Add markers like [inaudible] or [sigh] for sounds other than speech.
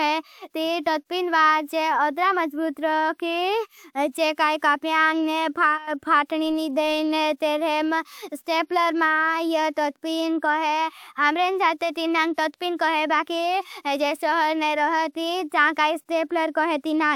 रोहे ती तॉच्पिन वार। जे अतरा मजबूत रोखी चे काई कापयां ने फाठणी नी दें। तरहें स्टेपलर मा या [hesitation] तॉच्पिन कोई हम रेन जालते जी नां तोच्पिन कोई बाकी जे सहर ने रोह थी। जाएन काई स्टेपलर कोई जी नां।